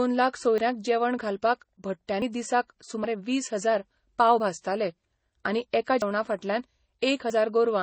दोन लाख सोयरयांक जेवण घालपाक, भट्ट्यानी दिसाक सुमारे वीस हजार पाव भाजताले आनी एका जेवणां फाटल्यान एक हजार गोरवां